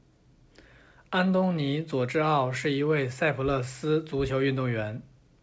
安东尼·佐治奥是一位赛普勒斯足球运动员。